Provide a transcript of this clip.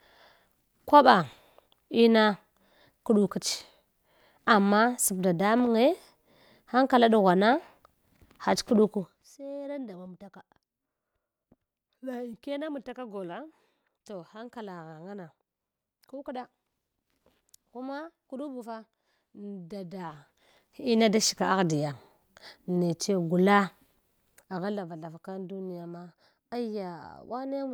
kwaɓa ina kdukch amma sap dadamange, hankla ɗughwana, hach kɗuku sai randa mamtaka na inkyene mata ka gola toh hankalagha ngama kukɗa, huma kɗu bu fa dada in dashka aghdiya neche gula agha thava thavaka an duniya na aya wane